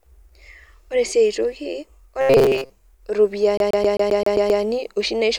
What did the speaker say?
ore sii aitoki oree ropiyiani oshi naishori